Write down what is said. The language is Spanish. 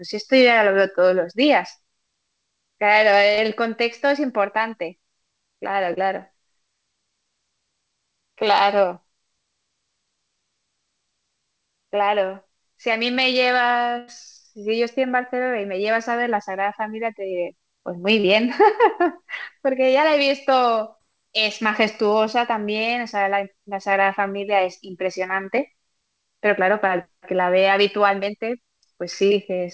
pues esto yo ya lo veo todos los días. Claro, el contexto es importante. Claro, claro, claro, claro. Si a mí me llevas, si yo estoy en Barcelona y me llevas a ver la Sagrada Familia, te diré, pues muy bien, porque ya la he visto, es majestuosa también, o sea, la la Sagrada Familia es impresionante. Pero claro, para el que la ve habitualmente, pues sí dices,